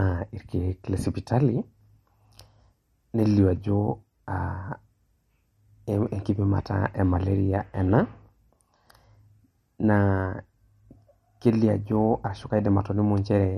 naa irkeek le sipitali, nelio ajo enkipimata e amalaria ena. naa kelio ajo ashu kaidim atolimu nchere